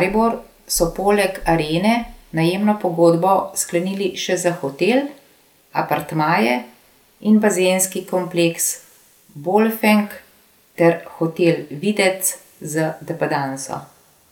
Maribor so poleg Arene najemno pogodbo sklenili še za hotel, apartmaje in bazenski kompleks Bolfenk ter hotel Videc z depandanso.